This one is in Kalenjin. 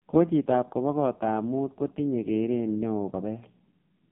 Kochitop kobo kotab mut kotinyei keret neo kobel